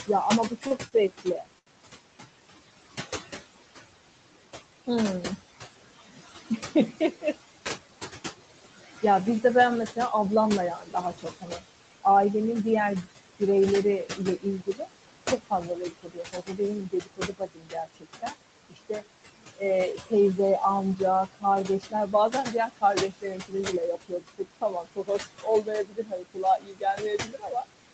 Ya ama bu çok zevkli. Hmm. Ya bizde ben mesela ablamla yani daha çok hani ailenin diğer bireyleri ile ilgili çok fazla dedikodu yaparız. O benim dedikodu badim gerçekten. İşte e, teyze, amca, kardeşler bazen diğer kardeşlerinkini bile yapıyoruz. Bu tamam çok hoş olmayabilir hani kulağa iyi gelmeyebilir ama